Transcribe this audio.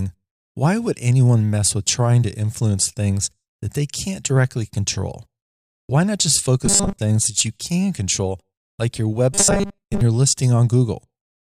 why would anyone mess with trying to influence things that they can't directly control? Why not just focus on things that you can control, like your website and your listing on Google?